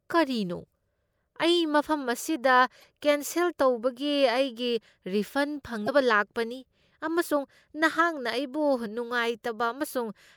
ꯀꯔꯤꯅꯣ? ꯑꯩ ꯃꯐꯝ ꯑꯁꯤꯗ ꯀꯦꯟꯁꯦꯜ ꯇꯧꯕꯒꯤ ꯑꯩꯒꯤ ꯔꯤꯐꯟ ꯐꯪꯅꯕ ꯂꯥꯛꯄꯅꯤ ꯑꯃꯁꯨꯡ ꯅꯍꯥꯛꯅ ꯑꯩꯕꯨ ꯅꯨꯡꯉꯥꯏꯇꯕ ꯑꯃꯁꯨꯡ